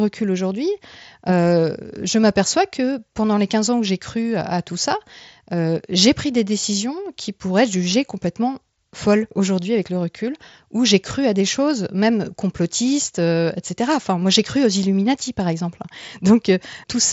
recul aujourd'hui, je m'aperçois que pendant les 15 ans où j'ai cru à, tout ça, j'ai pris des décisions qui pourraient être jugées complètement folle aujourd'hui avec le recul, où j'ai cru à des choses, même complotistes, euh, etc. Enfin, moi, j'ai cru aux Illuminati, par exemple. Donc, euh, tout